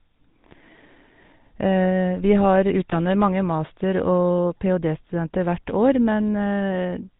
Vi har utdanner mange master- og PhD-studenter hvert år, men